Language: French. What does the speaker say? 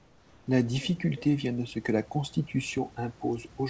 La difficulté vient de ce que la Constitution impose